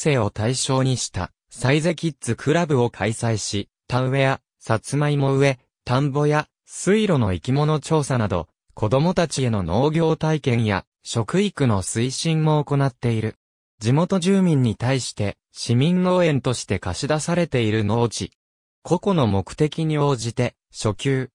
生を対象にした、サイゼキッズクラブを開催し、田植えや、さつまいも植え、田んぼや、水路の生き物調査など、子供たちへの農業体験や、食育の推進も行っている。地元住民に対して、市民農園として貸し出されている農地。個々の目的に応じて、初級、